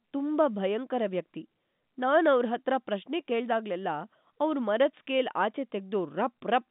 ತುಂಬಾ ಭಯಂಕರ ವ್ಯಕ್ತಿ. ನಾನ್ ಅವ್ರ್‌ ಹತ್ರ ಪ್ರಶ್ನೆ ಕೇಳ್ದಾಗ್ಲೆಲ್ಲಾ ಅವ್ರು ಮರದ್ ಸ್ಕೇಲ್‌ ಆಚೆ ತೆಗ್ದು ರಪ್ ರಪ್‌